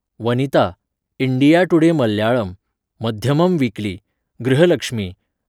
Vanita, India Today Malayalam, Madhyamam weekly, Griha Lakshmi,